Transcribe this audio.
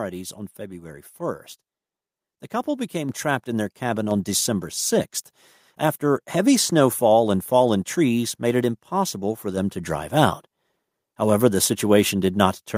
authorities on February 1st. The couple became trapped in their cabin on December 6th after heavy snowfall and fallen trees made it impossible for them to drive out. However, the situation did not